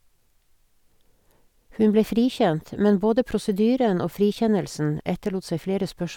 Hun ble frikjent, men både prosedyren og frikjennelsen etterlot seg flere